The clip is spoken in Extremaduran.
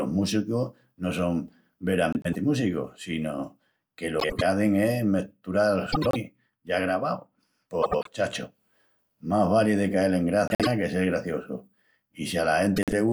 los músicus no son veramenti músicus sino que lo que hazin es mestural sonis ya gravaus pos, chacho, más vali de cael en gracia que sel graciosu i si ala genti le